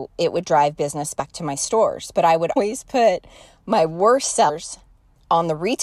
it would drive business back to my stores. But I would always put my worst sellers on the retail